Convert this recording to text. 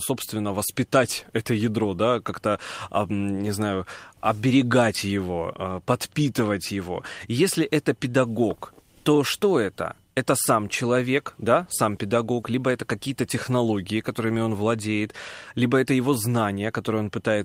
собственно, воспитать это ядро, да, как-то, не знаю, оберегать его, э, подпитывать его. Если это педагог, то что это? это сам человек, да, сам педагог, либо это какие-то технологии, которыми он владеет, либо это его знания, которые он пытается